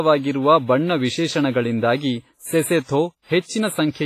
ಬಣ್ಣ ವಿಶೇಷಣಗಳಿಂದಾಗಿ ಸೆಸೊಥೋ ಹೆಚ್ಚಿನ ಸಂಖ್ಯೆಯ